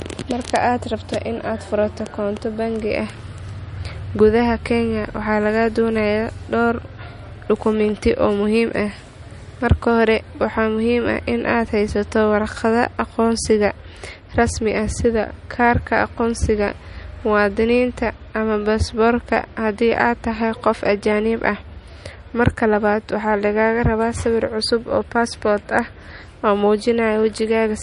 Marka aad rabto in aad furato koonto bangi gudaha kenya waxaa lagaa doonayaa dhowr dukumiinti oo muhiim ah. Marka hore waxaa muhiim ah in aad haysato warqadda aqoonsiga rasmi ah sida kaarka aqoonsiga muwaadinka ama baasaboorka haddii aad tahay qof ajnabi ah. Marka labaad waxaa lagaa rabaa sawir cusub oo paspoort ah oo muujinaya wajigaaga si